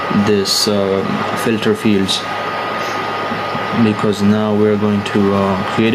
this uh, filter fields because now we're going to uh, create